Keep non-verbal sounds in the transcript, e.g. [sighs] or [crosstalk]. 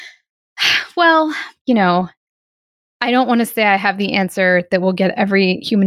[sighs] Well, you know, I don't want to say I have the answer that will get every human